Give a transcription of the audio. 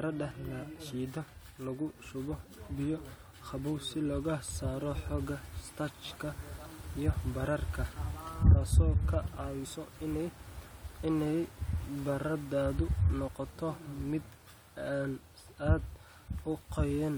lagu shubo biya, inaay barada noqoto mid aad uqoyan,